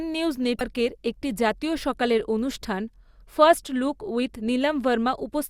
news নেটওয়ার্কের একটি জাতীয় সকালের অনুষ্ঠান, first look with Neelam Verma